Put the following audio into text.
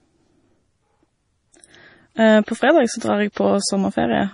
På fredag så drar jeg på sommerferie.